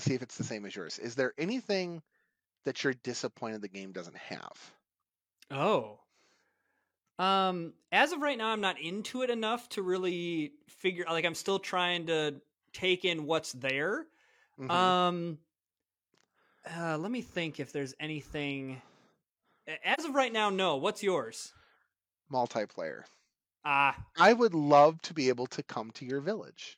to see if it's the same as yours. Is there anything that you're disappointed the game doesn't have? Oh. Um, as of right now, I'm not into it enough to really figure. Like, I'm still trying to take in what's there. Mm-hmm. Um, uh, let me think if there's anything. As of right now, no. What's yours? Multiplayer. Ah, uh, I would love to be able to come to your village,